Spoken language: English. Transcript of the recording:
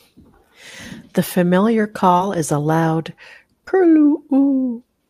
The familiar call is a loud "curloo-oo".